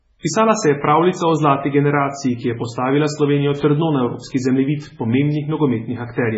Pisala se je pravljica o zlati generaciji, ki je postavila Slovenijo trdno na evropski zemljevid pomembnih nogometnih akterjev.